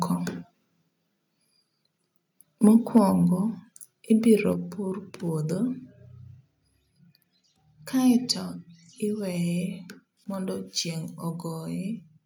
Mokuongo, ibiro pur puodho kaeto iweye mondo chieng' ogoye